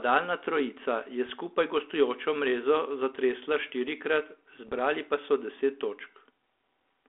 Napadalna trojica je skupaj gostujočo mrežo zatresla štirikrat, zbrali pa so deset točk.